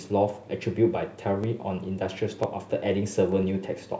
attributed by tariff on industrial stock after adding several new tech stock